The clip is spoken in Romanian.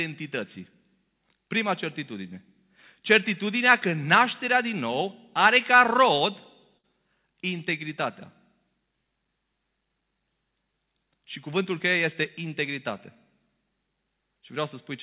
identității. Prima certitudine. Certitudinea că nașterea din nou are ca rod integritatea. Și cuvântul cheie este integritate. Și vreau să spui